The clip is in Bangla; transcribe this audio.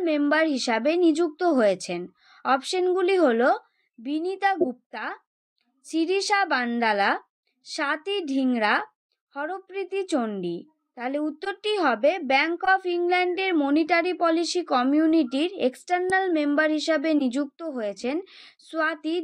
মেম্বার হিসাবে নিযুক্ত হয়েছেন অপশনগুলি হল বিনীতা গুপ্তা শিরিষা বান্দালা স্বাতী ঢিংরা হরপ্রীতি চণ্ডী তাহলে উত্তরটি হবে ব্যাঙ্ক অফ ইংল্যান্ডের মনিটারি পলিসি কমিউনিটির এক্সটার্নাল মেম্বার হিসাবে নিযুক্ত হয়েছেন স্বাতি